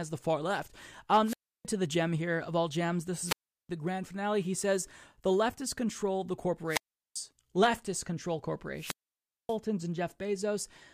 as the far left. Um, to the gem here of all gems. This the grand finale. He says the leftists control the corporations leftist control corporations Waltons and Jeff Bezos,